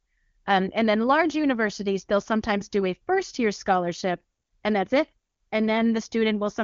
Um, and then large universities, they'll sometimes do a first year scholarship, and that's it. And then the student will